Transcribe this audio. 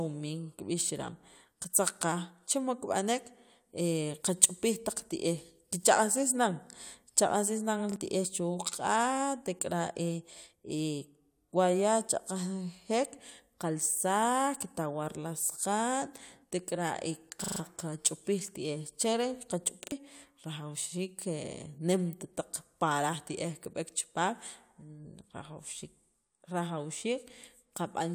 chomin kib'ix chiran qatzakaaj chemod kib'aneek e ka ch'ipiij taq tieej ki chaq'ajsis nan chaq'ajsis nan li tieej chuq'a' tekara wa' ya chaqajeek kalsaaj kitawar laj saqaan tik'ara' ka kach'ipiij li tieej chiren ka kach'ipiij rajawxiik neem taj paraj tieej kib'ek chipaam rajawxiik kab'an